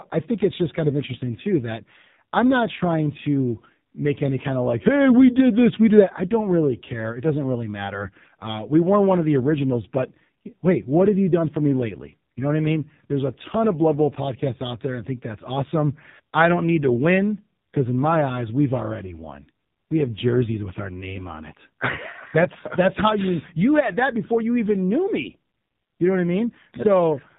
I think it's just kind of interesting too that I'm not trying to make any kind of like, hey, we did this, we did that. I don't really care. It doesn't really matter. Uh, we were one of the originals, but wait, what have you done for me lately? You know what I mean? There's a ton of Blood Bowl podcasts out there. I think that's awesome. I don't need to win because in my eyes, we've already won. We have jerseys with our name on it. that's that's how you you had that before you even knew me. You know what I mean? So